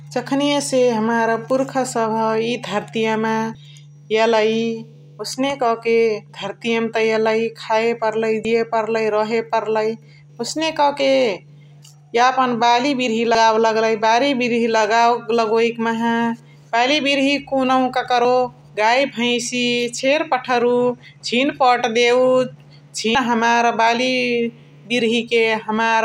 जखानइसे हमार पुर्खा सबह इ धर्तिया मा एलइ ओसने कके धर्तियमा त एलइ खाए पर्लाई, जिए पर्लाई, रहे पर्लाई । ओसने कके यापन बाली बिर्ही लगावे लगलाई । बाली बिर्ही लाग लगोइकी माहा बाली बिर्ही कुनुहु ककरो गाइ भैसी छेरी पठरु झिन पट देव । झिन हमार बाली बिर्ही के हमार